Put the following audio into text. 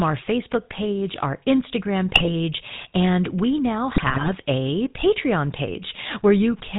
our Facebook page, our Instagram page, and we now have a Patreon page where you can